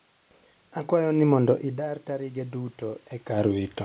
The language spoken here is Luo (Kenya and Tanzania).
akwayo ni mondo idar tarige duto e kar wito.